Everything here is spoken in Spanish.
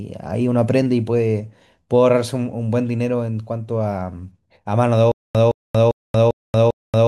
ahí uno aprende y puede, puede ahorrarse un, un buen dinero en cuanto a, a mano de obra,